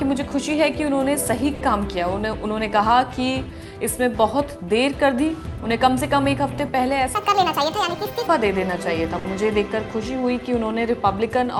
मुझे खुशी है कि उन्होंने सही काम किया उन्हें उन्होंने कहा कि इसमें बहुत देर कर दी उन्हें कम से कम एक हफ्ते पहले ऐसा कर लेना चाहिए था यानी कि इस्तीफ़ा दे देना चाहिए था मुझे देखकर खुशी हुई कि उन्होंने रिपब्लिकन